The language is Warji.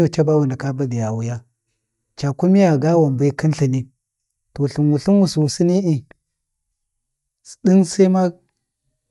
caba wu ndaka badiya wuya, caku miya ga wan be khin lthini, to lthin wulthin wusuwusini’i ɗin sai ma